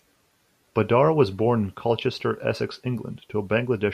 Badar was born in Colchester, Essex, England to a Bangladeshi